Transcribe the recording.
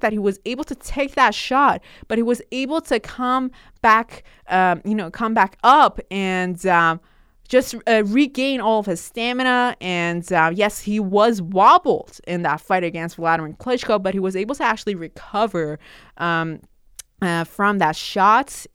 that he was able to take that shot, but he was able to come back, um, you know, come back up and um, just uh, regain all of his stamina. And uh, yes, he was wobbled in that fight against Vladimir Klitschko, but he was able to actually recover. Um, uh, from that shot,